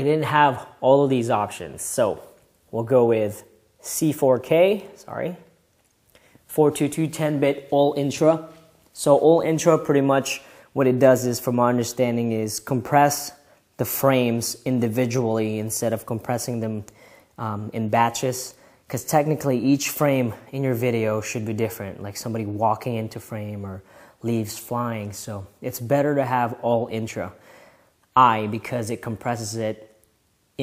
and then have all of these options. So we'll go with C4K, sorry, 422 10-bit all intra. So all intra pretty much what it does is, from my understanding, is compress the frames individually instead of compressing them um, in batches because technically each frame in your video should be different, like somebody walking into frame or leaves flying. So it's better to have all intra. I, because it compresses it